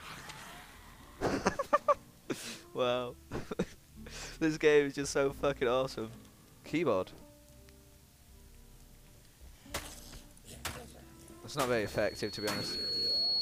wow. this game is just so fucking awesome. Keyboard. That's not very effective, to be honest.